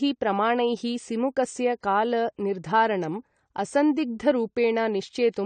प्रमाणैः सिमुकस्य काल निर्धारणम् असन्दिग्धरूपेण निश्चेतुं